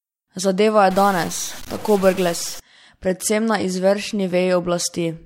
Zadeva je danes, tako Brglez, predvsem na izvršni veji oblasti.